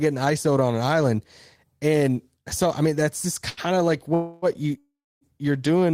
getting ISO'd on an island. And so I mean that's just kind of like what you you're doing